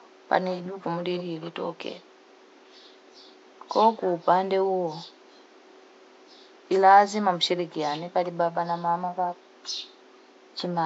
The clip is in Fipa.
Panijuku mdili yuritoke. Koku pande uu. Ilazima mshirikiani. Pati baba na mama wapu. Chimama